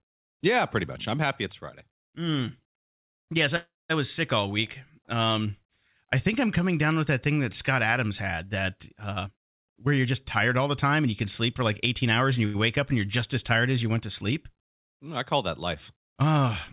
Yeah, pretty much. I'm happy it's Friday. Mm. Yes, I was sick all week. Um, I think I'm coming down with that thing that Scott Adams had that uh, where you're just tired all the time and you can sleep for like 18 hours and you wake up and you're just as tired as you went to sleep. I call that life. Oh